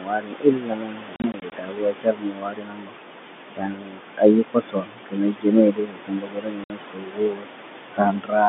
wadi ile maŋg muŋg ge tabo walcal muwadi nemba. Cann aye koson ki ne ɟene bee, kə ndogo daŋg naŋg soobo. Kaan raa,